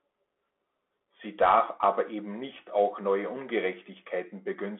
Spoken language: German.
Sie darf aber eben nicht auch neue Ungerechtigkeiten